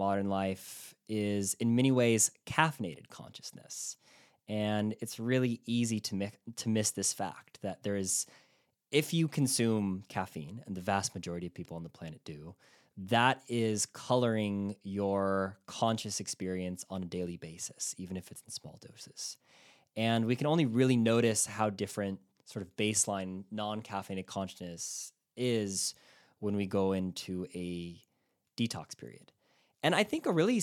modern life is in many ways caffeinated consciousness. And it's really easy to, mi- to miss this fact that there is, if you consume caffeine, and the vast majority of people on the planet do, that is coloring your conscious experience on a daily basis, even if it's in small doses. And we can only really notice how different sort of baseline non caffeinated consciousness is when we go into a detox period. And I think a really